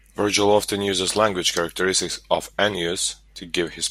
Virgil often uses language characteristic of Ennius to give his